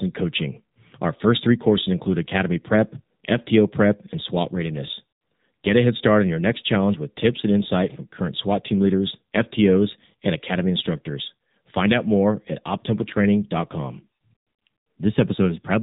and coaching. Our first three courses include Academy Prep, FTO Prep, and SWAT Readiness. Get a head start on your next challenge with tips and insight from current SWAT team leaders, FTOs, and Academy instructors. Find out more at optempotraining.com. This episode is proudly